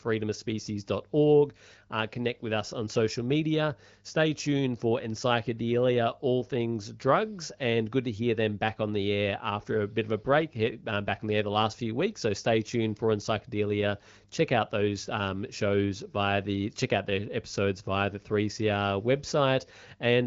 freedomofspecies.org. Uh, connect with us on social media. Stay tuned for Encyclodelia, all things drugs, and good to hear them back on the air after a bit of a break, uh, back on the air the last few weeks. So stay tuned for Encyclodelia. Check out those um, shows via the, check out their episodes via the 3CR website. And